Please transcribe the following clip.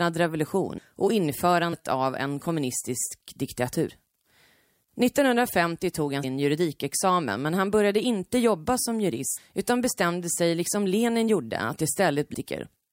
revolution och införandet av en kommunistisk diktatur. 1950 tog han sin juridikexamen men han började inte jobba som jurist utan bestämde sig, liksom Lenin gjorde, att istället bli politiker.